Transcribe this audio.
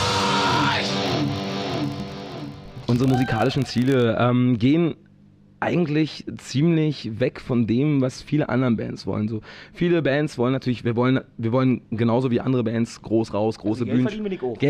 musikalischen Ziele ähm, gehen eigentlich ziemlich weg von dem, was viele anderen Bands wollen. So viele Bands wollen natürlich, wir wollen, wir wollen genauso wie andere Bands groß raus, also große also Geld Bühnen. Verdienen